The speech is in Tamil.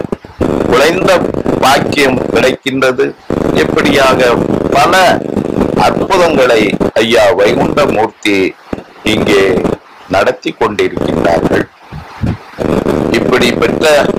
குறைந்த பாக்கியம் கிடைக்கின்றது எப்படியாக பல அற்புதங்களை ஐயா வைகுண்ட மூர்த்தி இங்கே நடத்தி கொண்டிருக்கின்றார்கள் இப்படி பெற்ற